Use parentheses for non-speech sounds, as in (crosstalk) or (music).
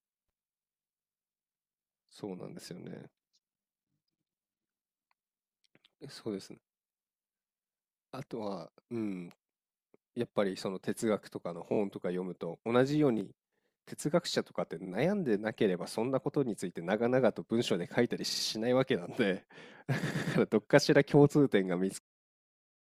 そうなんですよね。そうですね。あとは、うん、やっぱりその哲学とかの本とか読むと同じように哲学者とかって悩んでなければそんなことについて長々と文章で書いたりしないわけなんで (laughs) だからどっかしら共通点が見つかるし何